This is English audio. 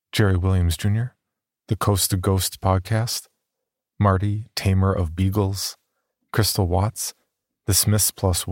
Jerry Williams Jr., the Coast to Ghost podcast, Marty, Tamer of Beagles, Crystal Watts, The Smiths Plus